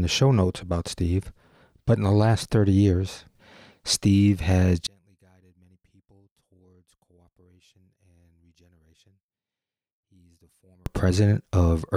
the show notes about Steve, but in the last 30 years, Steve has gently guided many people towards cooperation and regeneration. He's the former president of